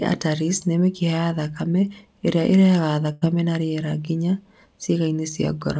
arteries nĩ mĩkiha ya thakame ĩrĩa ĩrehaga thakame na rĩera nginya ciĩga-inĩ cia ngoro